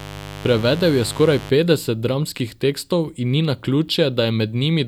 Prevedel je skoraj petdeset dramskih tekstov in ni naključje, da je med njimi